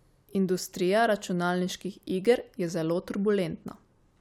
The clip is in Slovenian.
Industrija računalniških iger je zelo turbulentna.